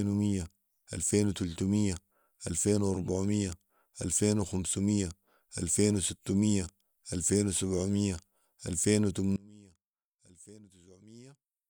وميه ، الفين وتلتميه ، الفين واربعميه ، الفين وخمسميه ، الفين ستميه ، الفين وسبعميه ، الفين وتمنميه ، الفين وتسعميه ،